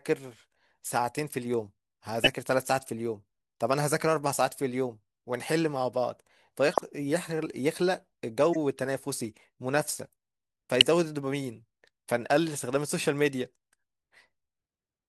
ساعتين في اليوم هذاكر ثلاث ساعات في اليوم طب انا هذاكر اربع ساعات في اليوم ونحل مع بعض فيخلق جو تنافسي منافسة فيزود الدوبامين فنقلل استخدام السوشيال ميديا